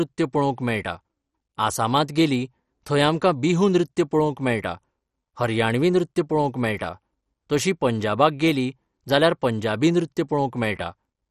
नृत्य पळोवंक मेळटा, आसामांत गेलीं थंय आमकां बिहू नृत्य पळोवंक मेळटा, हरयाणवी नृत्य पळोवंक मेळटा, तशीं पंजाबाक गेलीं जाल्यार पंजाबी नृत्य पळोवंक मेळटा,